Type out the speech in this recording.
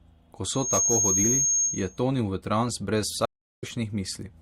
Ko so tako hodili, je tonil v trans brez vsakršnih misli.